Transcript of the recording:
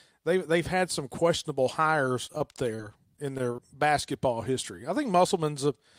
They've, they've had some questionable hires up there in their basketball history. I think Musselman's a,